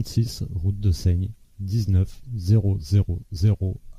vingt-six route de Seigne, dix-neuf, zéro zéro zéro